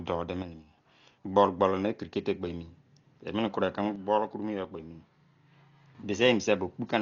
dou di nimi mu gbolu gbolu ne kere kete kpp emi w. emini kurou kimu gboly koromo yo kpo emi bise ye mosw be kpokeni